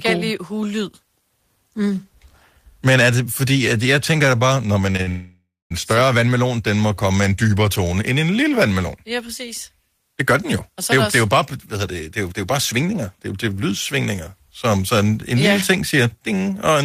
forskellige de gode. Mm. Men er det fordi, at jeg tænker da bare, når man en større vandmelon, den må komme med en dybere tone end en lille vandmelon. Ja, præcis. Det gør den jo. Det er jo, bare, hvad hedder det, det er det er bare svingninger. Det er jo, det er jo lydsvingninger. Som, så en, en ja. lille ting siger ding, og